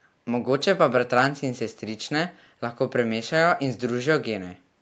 Mogoče pa bratranci in sestrične lahko premešajo in združijo gene.